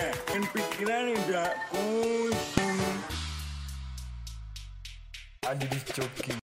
pen pikiran tidak kosong Andi Joki